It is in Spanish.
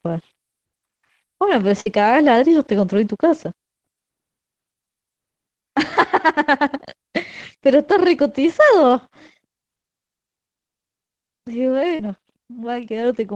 cual. Bueno, pero si cagas ladrillos te construí tu casa. Pero está recotizado. Y bueno, va a quedarte